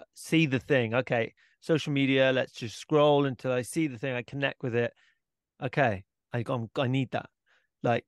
see the thing okay social media let's just scroll until i see the thing i connect with it okay i I'm, i need that like